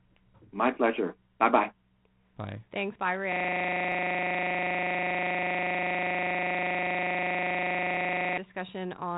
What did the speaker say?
My pleasure. Bye bye. Bye. Thanks. Bye, Réal. discussion on